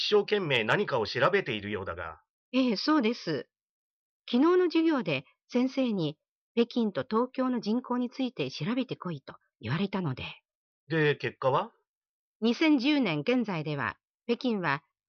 生懸命何かを調べているようだが。ええ、そうです。昨日の授業で先生に北京と東京の人口について調べてこいと言われたので。で、結果は ?2010 年現在では、北京は